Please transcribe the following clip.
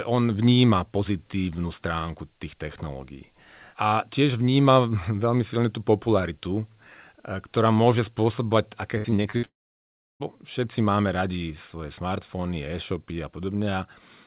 on vníma pozitívnu stránku tých technológií. A tiež vníma veľmi silne tú popularitu, E, ktorá môže spôsobovať akési nekritické Lebo všetci máme radi svoje smartfóny, e-shopy a podobne.